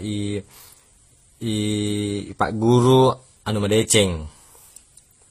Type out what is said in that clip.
i- i- ipagguru anu madeceng